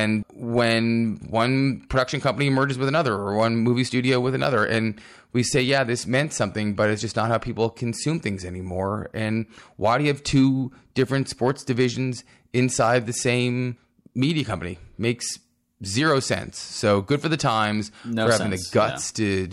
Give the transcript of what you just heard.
And when one production company merges with another or one movie studio with another, and we say, yeah, this meant something, but it's just not how people consume things anymore. And why do you have two different sports divisions inside the same media company? Makes zero sense. So good for the Times no for having sense. the guts yeah. to